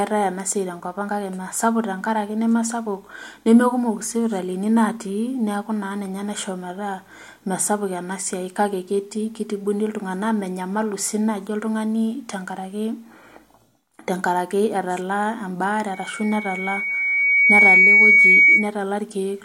ena siai tenkop ang kake meesapuk tenkaraki nemekumok isipitalini natii neeku ninye naa naishopi metaa mesapuk ena siai kake keitibuni iltunganak ,menyamalu sii naji oltungani tenkaraki etala embaare orashu netala irkeek